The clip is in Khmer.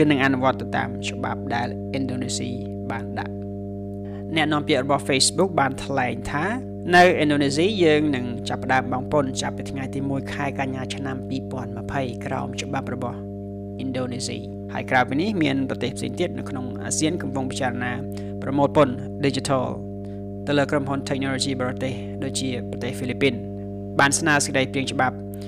ឺនឹងអនុវត្តទៅតាមច្បាប់ដែលឥណ្ឌូនេស៊ីបានដាក់អ្នកនាំពាក្យរបស់ Facebook បានថ្លែងថា នៅឥណ្ឌូនេស៊ីយើងនឹងចាប់ផ្ដើមបងពុន ចាប់ពីថ្ងៃទី1ខែកញ្ញាឆ្នាំ2020ក្រោមច្បាប់របស់ឥណ្ឌូនេស៊ីហើយក្រៅពីនេះមានប្រទេសផ្សេងទៀតនៅក្នុងអាស៊ានកំពុងពិចារណាប្រមូលពន្ធ Digital ទៅលើក្រុមហ៊ុន Technology បរទេសដូចជាប្រទេសហ្វីលីពីន បានស្នើសេចក្តីព្រាងច្បាប់